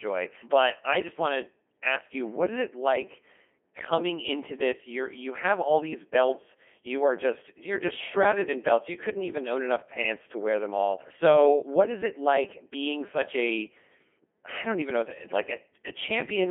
enjoy. But I just want to ask you, what is it like? coming into this you're you have all these belts you are just you're just shrouded in belts you couldn't even own enough pants to wear them all so what is it like being such a I don't even know what the, like a a champion